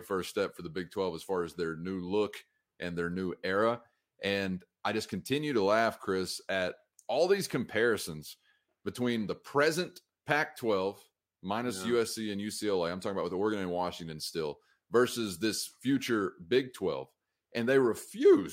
first step for the Big 12 as far as their new look and their new era. And I just continue to laugh, Chris, at all these comparisons between the present Pac 12 minus yeah. USC and UCLA. I'm talking about with Oregon and Washington still versus this future Big 12. And they refuse